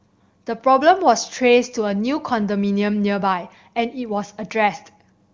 the problem was traced to a new condominium nearby and it was addressed